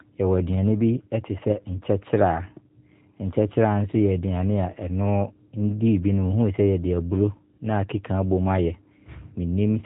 Yɛwɔ aduane te sɛ Nkyekyeraa. Nkyekyeraa nso yɛ aduane a, ɔno ndii bi no, nhunuu sɛ yɛde aburo na akeka abo mu. Mennim